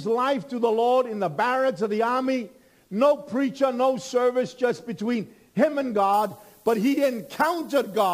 life to the Lord in the barracks of the army no preacher, no service, just between him and God. But he encountered